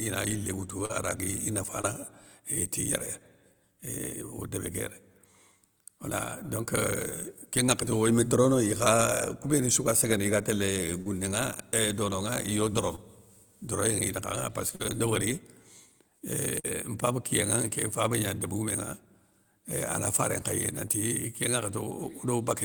ina yilé woutou aragui i nafana itiyéré, éuuh o débé ké yéré wala. Donc kénŋakhati oy mé dorono, ikha kou bénissou ga séguéné iga télé gounénŋa, éuuh dononŋa iyo dorono doroyé nŋi nakhanŋa passkeunda wori euuh mpaba kiyénŋa nké faba gna débé gouménŋa éuuh ana faré nkhayiya nanti kén ŋakhati odo bakél